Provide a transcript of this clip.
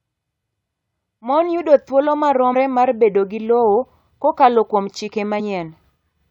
Mon yudo thuolo maromre mar bedo gi lowo kokalo kuom chike manyien.